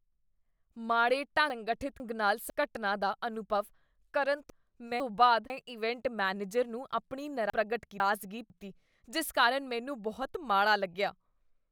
ਮਾੜੇ ਢੰਗ ਨਾਲ ਸੰਗਠਿਤ ਘਟਨਾ ਦਾ ਅਨੁਭਵ ਕਰਨ ਤੋਂ ਬਾਅਦ ਮੈਂ ਇਵੈਂਟ ਮੈਨੇਜਰ ਨੂੰ ਆਪਣੀ ਨਾਰਾਜ਼ਗੀ ਪ੍ਰਗਟ ਕੀਤੀ ਜਿਸ ਕਾਰਨ ਮੈਨੂੰ ਬਹੁਤ ਮਾੜਾ ਲੱਗਿਆ।